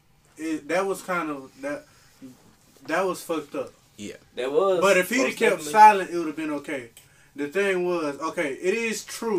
that was kind of that that was fucked up. Yeah, that was. But if he'd have kept silent, it would have been okay. The thing was, okay, it is true